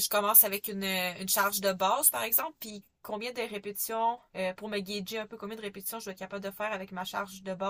je commence avec une, euh, une charge de base, par exemple, puis combien de répétitions, euh, pour me guider un peu, combien de répétitions je vais être capable de faire avec ma charge de